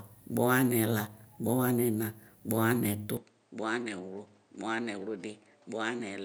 nɛfʋwa nɛla gbɔwa nɛna gbɔwa nɛtʋ gbɔwa nɛwlʋ gbɔwa nɛwlʋdi gbɔwa nɛlɛ